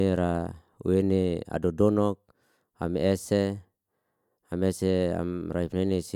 me ra weni adodonok am ese am ese amra ifnaini